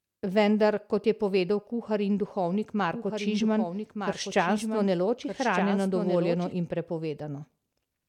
Vendar, kot je povedal kuhar in duhovnik Marko Čižman, krščanstvo ne loči hrane na dovoljeno in prepovedano.